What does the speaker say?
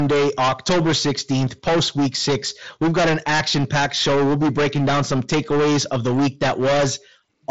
Monday, October 16th, post week six. We've got an action packed show. We'll be breaking down some takeaways of the week that was.